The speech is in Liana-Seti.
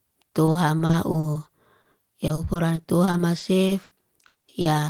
tuhama'u. Ya hufurani tuham ma sif. Ya